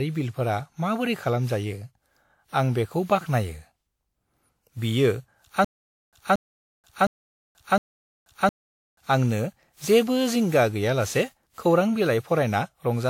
बिलफोरा माबोरै खालामजायो, आं बेखौ बाख्नायो। बियो आंनो जेबो जिंगा गैयालासे खौरां बिलाइ फरायना रंजानो